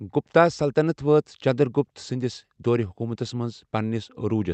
گپتا سلطنت وٲژ چندرگُپت سٕنٛدِس دورِ حکومتَس منٛز پَننِس عروجَس